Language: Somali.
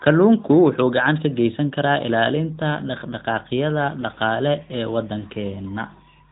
Kalluunku wuxuu gacan ka geysan karaa ilaalinta dhaqdhaqaaqyada dhaqaale ee waddankeenna.